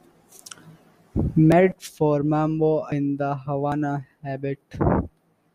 "Mad for Mambo," in "The Havana Habit".